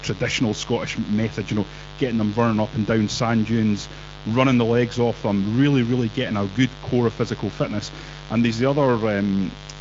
traditional Scottish method, you know, getting them running up and down sand dunes, running the legs off them, really, really getting a good core of physical fitness. And there's the other. Um,